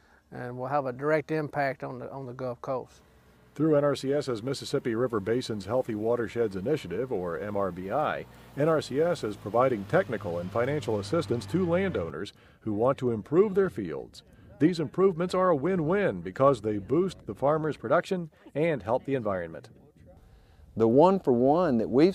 and we will have a direct impact on the on the Gulf Coast. Through NRCS's Mississippi River Basin's Healthy Watersheds Initiative, or MRBI, NRCS is providing technical and financial assistance to landowners who want to improve their fields. These improvements are a win win because they boost the farmer's production and help the environment. The one for one that we've